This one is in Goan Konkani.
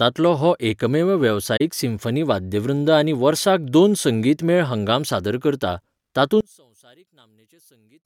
हो एकमेव वेवसायीक सिम्फनी वाद्यवृंद आनी वर्साक दोन संगीत मेळ हंगाम सादर करता, तातूंत संवसारीक नामनेचे संगीत